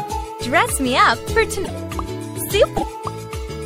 Dress me up for tonight's Super!